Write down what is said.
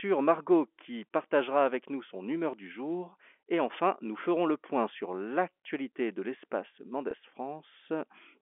sûr Margot qui partagera avec nous son humeur du jour. Et enfin, nous ferons le point sur l'actualité de l'espace Mendès France